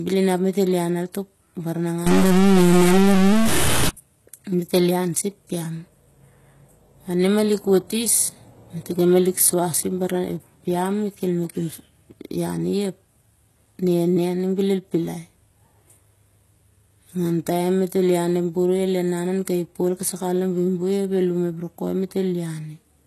bel inap metel ian al tok baranangan nenen lar ning. metel ian sah ep piam. mana imalik wsot is, met malik suah soi ep piam matoh kel malik iani ep nenen ning bel el pilai. ningan taem el inan on kai pol kasai kawas lon buibui ap el hum ep rokol ap met el iani